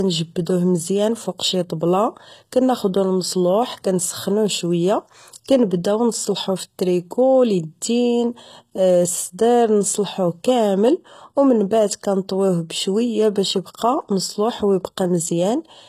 كنجبدوه مزيان فوق شي طبلة كناخدو المصلوح كنسخنوه شوية كنبداو نصلحوه فتريكو اللدين الصدر نصلحوه كامل و من بعد كنطووه بشوية باش ابقا مصلوح و بقا مزيان